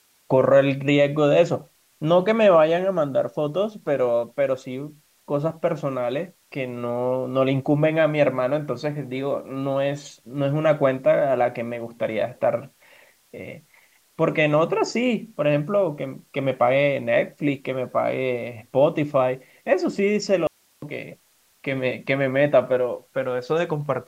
corro el riesgo de eso. No que me vayan a mandar fotos, pero, pero sí cosas personales que no, no le incumben a mi hermano. Entonces digo, no es, no es una cuenta a la que me gustaría estar. eh, porque en otras sí, por ejemplo, que, que me pague Netflix, que me pague Spotify, eso sí se lo que, que me, que me meta, pero, pero eso de compartir